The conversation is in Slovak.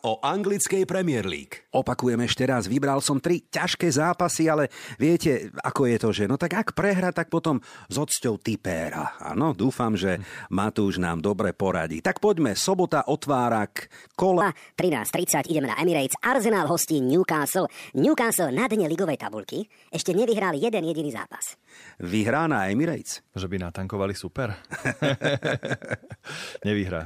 o anglickej Premier League. Opakujem ešte raz, vybral som tri ťažké zápasy, ale viete, ako je to, že no tak ak prehra, tak potom s odsťou typéra. Áno, dúfam, že Matúš nám dobre poradí. Tak poďme, sobota k kola 13.30, ideme na Emirates, Arsenal hostí Newcastle. Newcastle na dne ligovej tabulky ešte nevyhrali jeden jediný zápas vyhrá na Emirates. Že by natankovali super. nevyhrá.